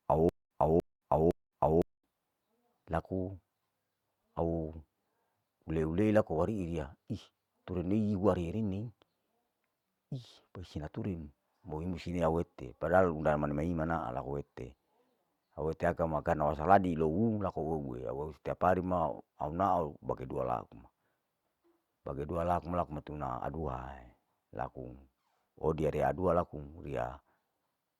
laku au leu leu laku warihiya is, turerei waririni, is pusi laturimi, moe musim au lete padahal undana meni mahimana laku wete, au ete aku ana karna wasaladi lou laku au oueya, au ou setiap hari ma au naau bage dua laku, bage dua lakum laku matona aduae, laku oudi readua laku uriya.